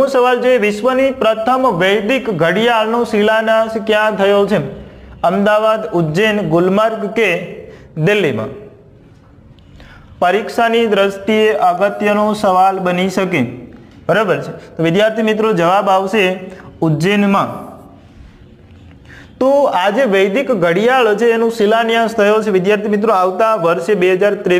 સવાલ જોઈએ વિશ્વની પ્રથમ વૈદિક ઘડિયાળનો શિલાન્યાસ ક્યાં થયો છે અમદાવાદ ઉજ્જૈન ગુલમર્ગ કે દિલ્હીમાં પરીક્ષાની દ્રષ્ટિએ અગત્યનો સવાલ બની શકે બરાબર છે તો વિદ્યાર્થી મિત્રો જવાબ આવશે ઉજ્જૈનમાં તો આજે વૈદિક ઘડિયાળ છે એનો શિલાન્યાસ થયો છે વિદ્યાર્થી મિત્રો આવતા વર્ષે બે હજાર